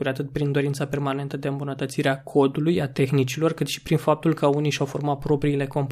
atât prin dorința permanentă de îmbunătățire a codului, a tehnicilor, cât și prin faptul că unii și-au format propriile companii